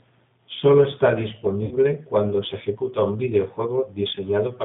Sólo está disponible cuando se ejecuta un videojuego diseñado